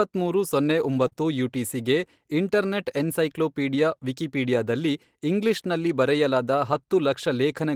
ಇಪ್ಪತ್ತ್ಮೂರು:ಸೋನ್ನೆ ಒಂಬತ್ತು ಯು.ಟಿ.ಸಿ ಗೆ, internet encyclopedia ವಿಕಿಪೀಡಿಯಾದಲ್ಲಿ ಇಂಗ್ಲಿಷ್ನಲ್ಲಿ ಬರೆಯಲಾದ ಹತ್ತು ಲಕ್ಷ